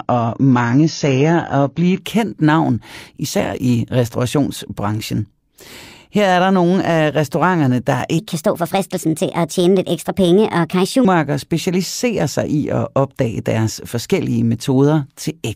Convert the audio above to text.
og mange sager at blive et kendt navn, især i restaurationsbranchen. Her er der nogle af restauranterne, der ikke kan stå for fristelsen til at tjene lidt ekstra penge, og Kai Schumacher specialiserer sig i at opdage deres forskellige metoder til